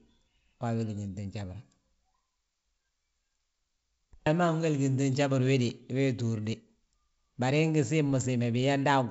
we awéligenti njabira. Njali ma anwéligentili njabir he de, we itúur de, bari ingi siim mo siime, biyaa nda